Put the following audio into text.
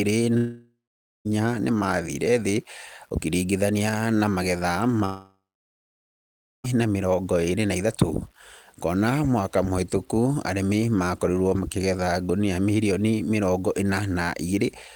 igĩrĩ na inya nĩ mathiire thĩ ũkĩringithania na magetha ma na mĩrongo ĩrĩ na ithatũ, kuona mwaka mũhĩtũku arĩmĩ makorirwo makĩgetha ngũnia mirioni mĩrongo ĩna na igĩrĩ,